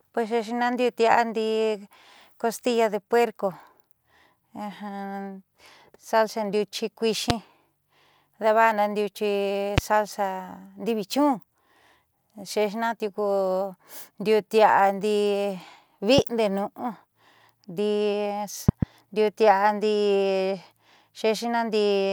Pues xe'exina ndiuutia'a di'i costilla de puerco, salsa ndiuchi kuixi daava'ana salsa ndiivichun xe'ejna tiuku ndiuutia'a ndii vindenu'u ndii tiuutia'a ndii xe'exina